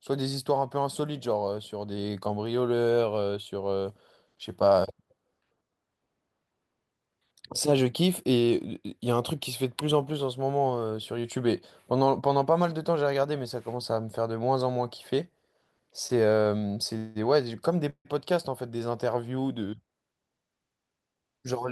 soit des histoires un peu insolites, genre euh, sur des cambrioleurs, euh, sur, euh, je sais pas, Ça, je kiffe. Et il y a un truc qui se fait de plus en plus en ce moment euh, sur YouTube. Et pendant, pendant pas mal de temps, j'ai regardé, mais ça commence à me faire de moins en moins kiffer. C'est euh, c'est des- ouais, des- comme des podcasts, en fait, des interviews de genre